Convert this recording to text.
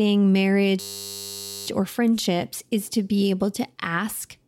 dating, marriage, or friendships, is to be able to ask